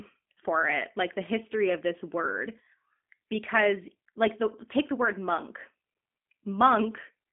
for it, like the history of this word. Because, like, the, take the word monk. Monk